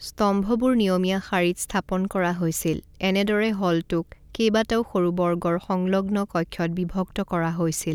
স্তম্ভবোৰ নিয়মীয়া শাৰীত স্থাপন কৰা হৈছিল, এনেদৰে হলটোক কেইবাটাও সৰু বৰ্গৰ সংলগ্ন কক্ষত বিভক্ত কৰা হৈছিল।